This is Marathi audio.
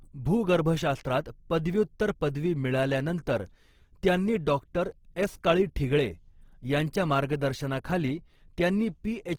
भूगर्भशास्त्रात पदव्युत्तर पदवी मिळाल्यानंतर त्यांनी डॉक्टर एसकाळी ठिगळे यांच्या मार्गदर्शनाखाली त्यांनी पीएचडी